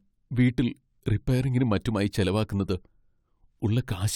വീട്ടിൽ റിപ്പയറിങ്ങിനും മറ്റുമായി ചെലവാക്കുന്നത്, ഉള്ള കാശ്